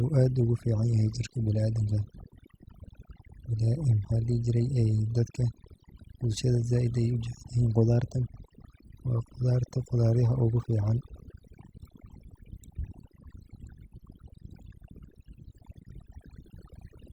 aad ogu ficanyahay jirkaa bilaadanka, ee maxaa ladihi jiree dadka bulshaada aad ayey ujecelyihiin qudhartan; waa qudhartaa qudharyaha ogu fiican.